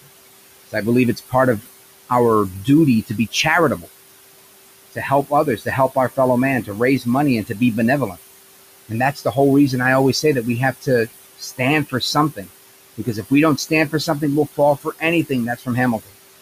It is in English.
Because I believe it's part of our duty to be charitable, to help others, to help our fellow man, to raise money, and to be benevolent. And that's the whole reason I always say that we have to stand for something. Because if we don't stand for something, we'll fall for anything. That's from Hamilton.